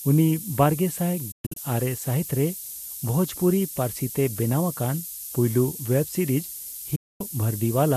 ᱩᱱᱤ ᱵᱟᱨᱜᱮᱥᱟᱭ ᱜᱮᱞ ᱟᱨᱮ ᱥᱟᱦᱤᱛᱨᱮ ᱵᱷᱳᱡᱯᱩᱨᱤ ᱯᱟᱹᱨᱥᱤᱛᱮ ᱵᱮᱱᱟᱣ ᱟᱠᱟᱱ ᱯᱩᱭᱞᱩ ᱳᱭᱮᱵ ᱥᱤᱨᱤᱡ ᱵᱷᱟᱨᱫᱤᱣᱟᱞᱟ